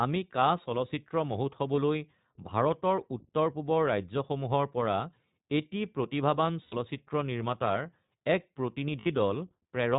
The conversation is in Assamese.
আমি কাঁ চলচ্চিত্ৰ মহোৎসৱলৈ ভাৰতৰ উত্তৰ পূবৰ ৰাজ্যসমূহৰ পৰা এটা প্ৰতিভাৱান চলচ্চিত্ৰ নিৰ্মাতাৰ এক প্ৰতিনিধি দল প্ৰেৰণ